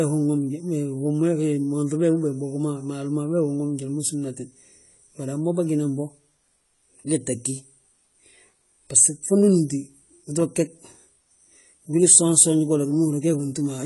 wi, monŧi be uben bogo ma, maalu ma we unwomi njali ma súmnatani; Bari a mo bâginan bo, gee ta gí baso fondi unúmti uto geg, gwil sonsonj golo gi ma húri yaa gee gi untúmi a